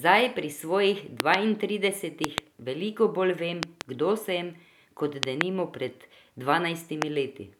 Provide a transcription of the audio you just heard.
Zdaj, pri svojih dvaintridesetih, veliko bolj vem, kdo sem, kot denimo pred dvanajstimi leti.